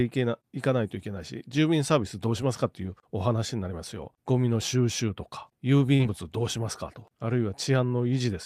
いけな、いかないといけないし、住民サービスどうしますかっていうお話になりますよ。ゴミの収集とか、郵便物どうしますかと。あるいは治安の維持です